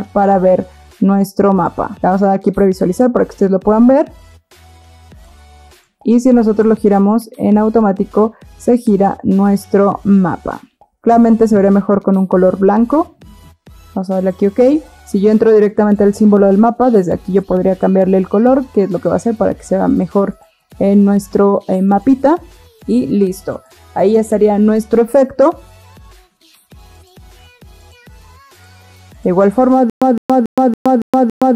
para ver nuestro mapa. Le vamos a dar aquí previsualizar para que ustedes lo puedan ver y si nosotros lo giramos en automático se gira nuestro mapa. Claramente se vería mejor con un color blanco. Vamos a darle aquí OK. Si yo entro directamente al símbolo del mapa, desde aquí yo podría cambiarle el color, que es lo que va a hacer para que se vea mejor en nuestro eh, mapita. Y listo. Ahí estaría nuestro efecto. De igual forma,